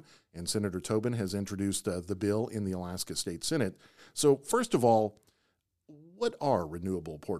and Senator Tobin has introduced uh, the bill in the Alaska State Senate. So, first of all, what are renewable